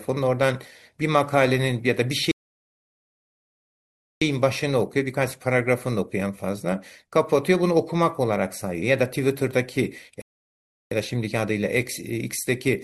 telefonunu oradan bir makalenin ya da bir şeyin başını okuyor. Birkaç paragrafını okuyor en fazla. Kapatıyor bunu okumak olarak sayıyor. Ya da Twitter'daki ya da şimdiki adıyla X, X'teki